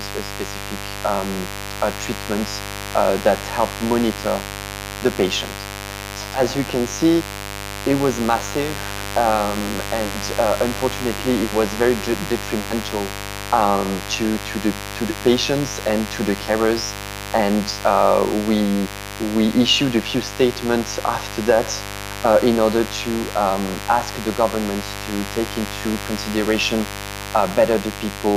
a specific um, a treatment uh, that help monitor the patient. So as you can see, it was massive, um, and uh, unfortunately, it was very detrimental um, to to the to the patients and to the carers. And uh, we we issued a few statements after that uh, in order to um, ask the governments to take into consideration uh, better the people